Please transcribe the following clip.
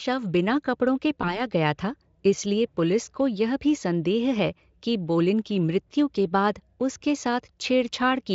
शव बिना कपड़ों के गया था, इसलिए पुलिस को यह भी संदेह है कि बोलिन की मृत्यु के बाद उसके साथ छेड़छाड़ की